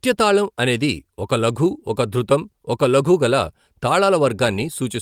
తాళం అనేది ఒక లఘు, ఒక ధృతం, ఒక లఘు గల తాళాల వర్గాన్ని సూచిస్తుంది.